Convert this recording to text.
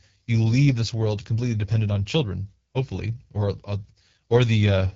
You leave this world completely dependent on children, hopefully, or uh, or the uh,